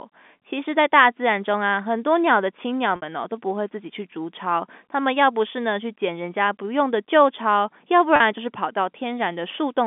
其实，在大自然中啊，很多鸟的青鸟们哦，都不会自己去筑巢，它们要不是呢去捡人家不用的旧巢，要不然就是跑到天然的树洞